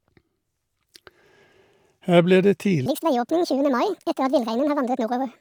Her blir det tidligst veiåpning 20. mai etter at villreinen har vandret nordover.